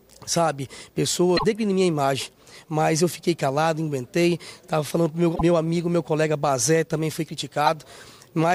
sabe? Pessoas degradar minha imagem mas eu fiquei calado, aguentei. Estava falando para meu, meu amigo, meu colega Bazé, também foi criticado mais